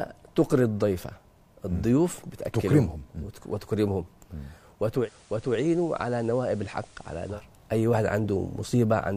وتقري الضيفة الضيوف بتأكلهم وتكرمهم وتعين على نوائب الحق على نوائب الدهر أي واحد عنده مصيبة عنده